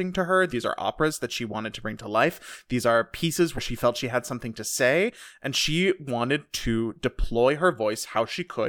to her these are operas that she wanted to bring to life these are pieces where she felt she had something to say and she wanted to deploy her voice how she could